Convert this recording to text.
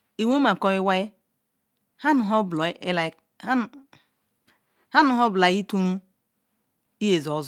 i wone iwai han nu hon bu la ituron iyazin